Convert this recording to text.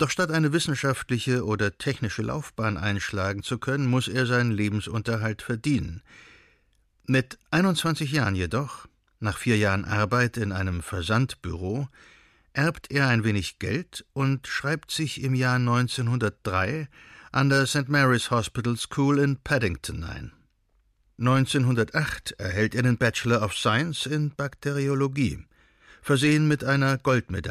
statt eine wissenschaftliche oder technische Laufbahn einschlagen zu können, muss er seinen Lebensunterhalt verdienen. Mit 21 Jahren jedoch, nach vier Jahren Arbeit in einem Versandbüro, erbt er ein wenig Geld und schreibt sich im Jahr 1903 an der St. Mary's Hospital School in Paddington ein. 1908 erhält er den Bachelor of Science in Bakteriologie, versehen mit einer Goldmedaille,